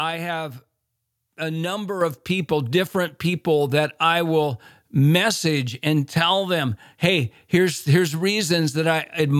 I have a number of people, different people that I will message and tell them, hey, here's here's reasons that I